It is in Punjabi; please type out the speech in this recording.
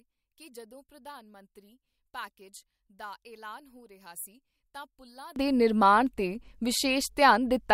ਕੀ ਜਦੋਂ ਪ੍ਰਧਾਨ ਮੰਤਰੀ ਪੈਕੇਜ ਦਾਐਲਾਨ ਹੋ ਰਿਹਾ ਸੀ ਤਾਂ ਪੁਲ਼ਾਂ ਦੇ ਨਿਰਮਾਣ ਤੇ ਵਿਸ਼ੇਸ਼ ਧਿਆਨ ਦਿੱਤਾ